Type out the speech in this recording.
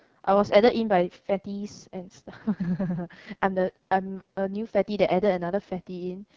I was added in by fatties and I'm the I'm a new fatty that added another fatty in